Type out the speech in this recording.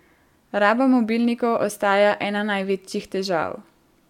Raba mobilnikov ostaja ena največjih težav.